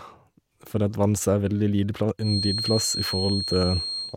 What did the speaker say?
Fordi at Vanse er veldig lite pla en liten plass i forhold til